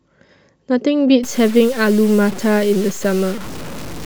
Nothing Beats having Alu Matar in The Summer